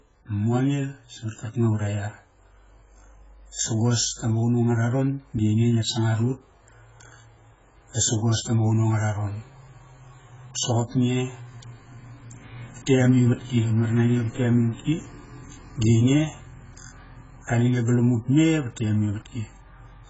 ba ma mu a ngel savat karkanga ura yar. vesagos tama qunung ngararon di ainge ngiat sangar ut. Vesagos tama qunung a ngararon. Soqop nge tetk amivatki mar nange vat tetk amivatki di ainge kale nge galam ut me vat tetk amivatki.